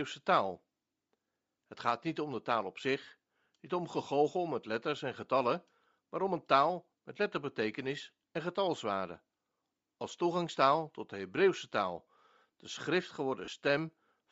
taal. Het gaat niet om de taal op zich, niet om gegogel met letters en getallen, maar om een taal met letterbetekenis en getalswaarde. Als toegangstaal tot de Hebreeuwse taal, de schrift geworden stem